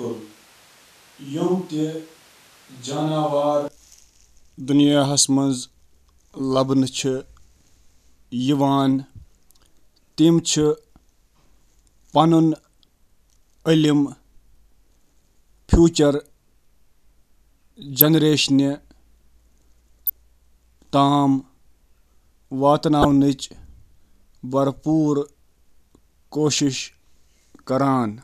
جانور ہیکن ثقافتی ترسیل کہ ذریعہٕ علم ینہٕ وٲل نسلس تام منتقل کٔرتھ: